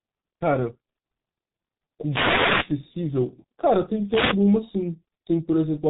Cara, com preço acessível, cara, tem, tem alguma sim. Tem, por exemplo,